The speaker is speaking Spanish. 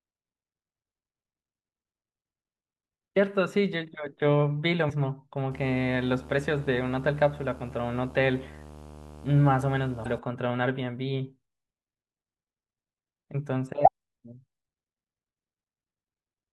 Cierto, sí, yo, yo, yo vi lo mismo, como que los precios de un hotel cápsula contra un hotel más o menos normal o contra un Airbnb. Entonces,